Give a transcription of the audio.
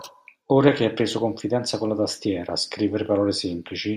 Ora che hai preso confidenza con la tastiera scrivere parole semplici,